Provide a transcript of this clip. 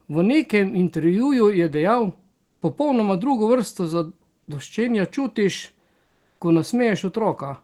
V nekem intervjuju je dejal: "Popolnoma drugo vrsto zadoščenja čutiš, ko nasmeješ otroka.